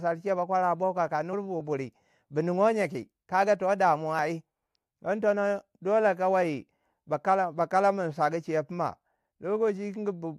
che ba kwara bo ka nurbu buri. bu nowoi nye ki? kaga to damuwa ai. Don tono dole kawai ba kala ba kalamin sagu che pima. Lokaci kingi bu